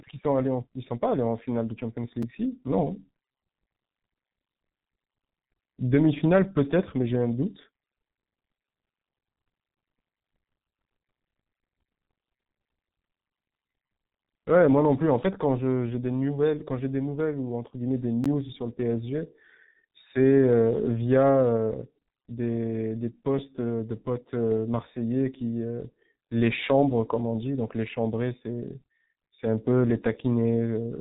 qu'ils sont allés en- ils sont pas allés en finale de Champions League, si? Non. Demi-finale, peut-être, mais j'ai un doute. Ouais, moi non plus. En fait, quand je, j'ai des nouvelles, quand j'ai des nouvelles ou entre guillemets des news sur le PSG, c'est euh, via euh, des, des postes euh, de potes euh, marseillais qui euh, les chambrent, comme on dit. Donc les chambrer, c'est c'est un peu les taquiner, euh,